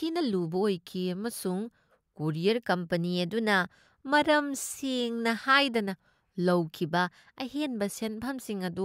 ꯂꯨꯕ ꯑꯣꯏꯈꯤ, ꯑꯃꯁꯨꯡ ꯀꯨꯔꯤꯌꯔ ꯀꯝꯄꯅꯤ ꯑꯗꯨꯅ ꯃꯔꯝ ꯁꯦꯡꯅ ꯍꯥꯏꯗꯅ ꯂꯧꯈꯤꯕ ꯑꯍꯦꯟꯕ ꯁꯦꯟꯐꯝꯁꯤꯡ ꯑꯗꯨ